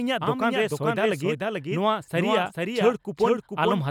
ᱟᱢ ᱤᱧᱟᱹᱜ ᱫᱳᱠᱟᱱ ᱨᱮ ᱥᱚᱭᱫᱟ ᱞᱟᱹᱜᱤᱫ ᱱᱚᱶᱟ ᱥᱟᱹᱨᱤᱭᱟᱜ ᱪᱷᱟᱹᱲ ᱠᱩᱯᱚᱱ